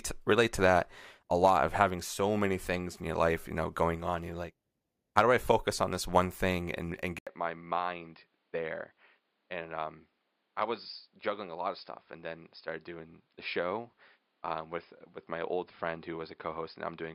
relate to that a lot of having so many things in your life, you know, going on. You're like, how do I focus on this one thing and, and get my mind there? and um, I was juggling a lot of stuff, and then started doing the show um, with with my old friend who was a co-host, and I'm doing